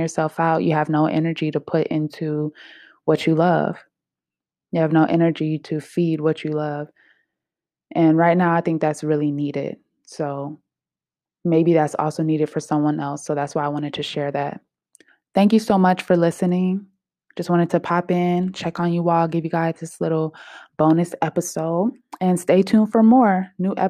yourself out, you have no energy to put into what you love. You have no energy to feed what you love. And right now, I think that's really needed. So maybe that's also needed for someone else. So that's why I wanted to share that. Thank you so much for listening. Just wanted to pop in, check on you all, give you guys this little bonus episode, and stay tuned for more new